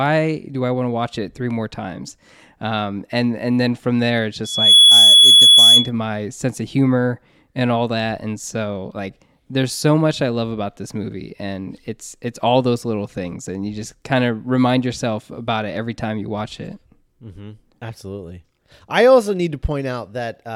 why do i want to watch it three more times um, and and then from there it's just like uh, it defined my sense of humor and all that and so like there's so much I love about this movie, and it's it's all those little things, and you just kind of remind yourself about it every time you watch it. Mm-hmm. Absolutely. I also need to point out that